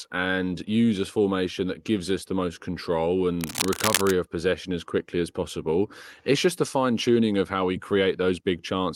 and users formation that gives us the most control and recovery of possession as quickly as possible. It's just the fine tuning of how we create those big chances.